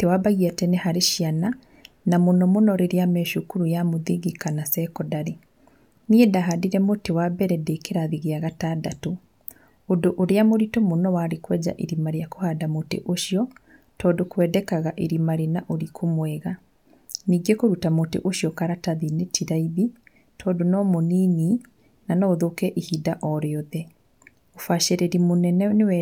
wambagia tene harĩ ciana, na mũno mũno rĩrĩa marĩ cukuru ya mũthingi kana secondary. Niĩ ndahandire mũtĩ wa mbere ndĩ kĩrathi kĩa gatandatũ. Ũndũ ũrĩa mũritũ mũno warĩ kũenja irima rĩa kũhanda mũtĩ ũcio, tondũ kwendekaga irima rĩnene na ũriku mwega. Ningĩ kũruta mũtĩ ũcio karatath-inĩ ti raithi, tondũ no mũnini, na no ũthũke ihinda o rĩothe. Ũbacĩrĩri mũnene